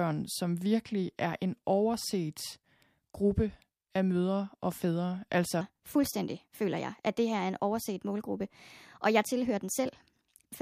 børn, som virkelig er en overset gruppe af mødre og fædre. Altså fuldstændig føler jeg, at det her er en overset målgruppe. Og jeg tilhører den selv,